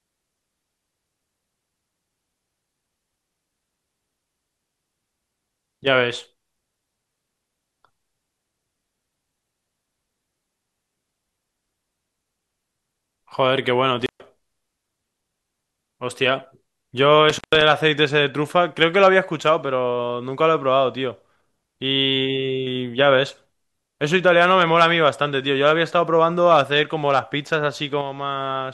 ya ves. Joder, qué bueno, Hostia, yo del aceite ese de trufa, creo que lo había escuchado, pero nunca lo he probado, tío. Y ya ves, eso italiano me mola a mí bastante, tío. Yo lo había estado probando a hacer como las pizzas así como más